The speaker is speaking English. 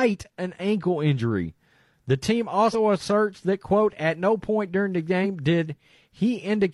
an ankle injury. The team also asserts that, quote, at no point during the game did he indicate